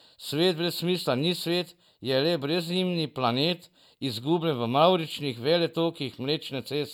Svet brez smisla ni svet, je le brezimni planet, izgubljen v mavričnih veletokih Mlečne ceste.